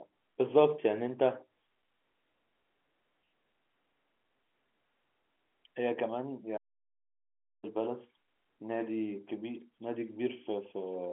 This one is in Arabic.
بالظبط يعني أنت هي كمان بالاس نادي كبير نادي كبير في في